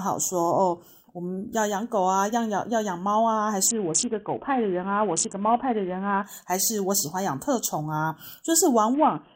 好说哦。我们要养狗啊，要养要养猫啊，还是我是一个狗派的人啊，我是一个猫派的人啊，还是我喜欢养特宠啊？就是往往